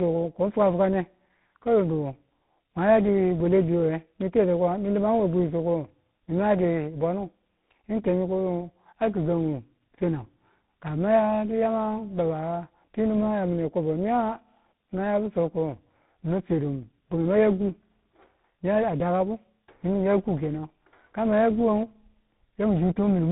so ko ngo ko fa fafubane kanodu mwa yadi bwale diyung? mi tete ko me limang we bwiyu so ko ngo ka bwanu yinu temi ko a gi̱gan sanang ka mayadu yama baba finu mwa ya mune kwabo mi nganga mayabu so ko ngo ma swadu bunge ma ya ku a dakabu yinu ng ya ku kenan, ka ma yakung, yami̱ su tumu mi̱ni